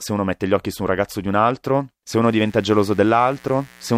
se uno mette gli occhi su un ragazzo di un altro, se uno diventa geloso dell'altro, se uno